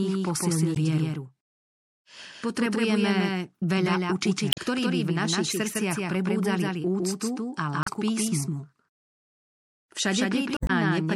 posilniť vieru. Potrebujeme veľa učiteľov, ktorí by v našich srdciach prebúdzali úctu a lásku k písmu. Všade prítomná